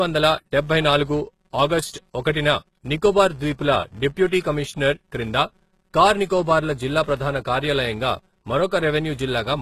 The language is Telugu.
వందల డబ్బై నాలుగు ఆగస్ట్ ఒకటిన నికోబార్ ద్వీపుల డిప్యూటీ కమీషనర్ క్రింద కార్ నికోబార్లో జిల్లా ప్రధాన కార్యాలయంగా మరొక రెవెన్యూ జిల్లాగా